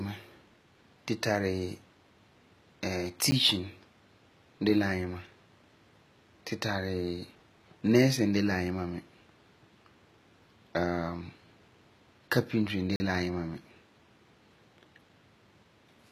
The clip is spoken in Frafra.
mɛ. Tu tari teaching de la ayima, fu tari nursing mi de la ayima mi. carpentry de la ayima mi.